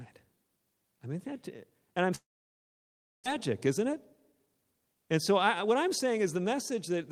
I mean, that, and I'm tragic, isn't it? And so, I, what I'm saying is the message that,